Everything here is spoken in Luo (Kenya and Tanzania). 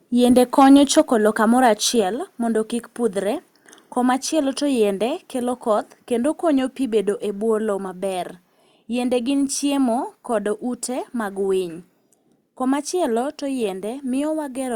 Yiende konyo choko lo kamoro achiel mondo kik pudhre. Komachielo to yiende kelo koth kendo konyo pi bedo ebwo lowo maber. Yiende gin chiemo kod ute mag winy. Komachielo to yiende miyo wagerore